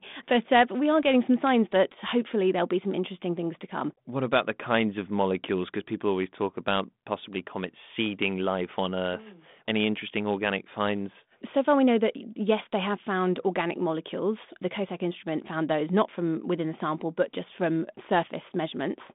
But, uh, but we are getting some signs that hopefully there'll be some interesting things to come. What about the kinds of molecules? Because people always talk about possibly comets seeding life on Earth. Mm. Any interesting organic finds? So far, we know that yes, they have found organic molecules. The COSAC instrument found those not from within the sample, but just from surface measurements.